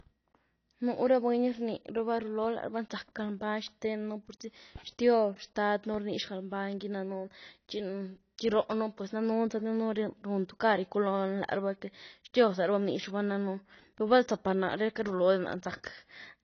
Nú ra buny rní rabá rlulóh la rabá nzack galbany xtenu pur zy xtioz xtadnú rnix galbany gy danunu, txi, txi róh nu’ pues danëen za ni riun twkar giculoon lá raba të xtioz lá raba bnix raba ny danëen, per val zapa náre queity rlulóh di náre rzack